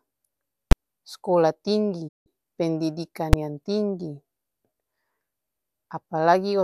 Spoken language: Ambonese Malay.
skola tinggi, pendidikan yang tinggi. Apalagi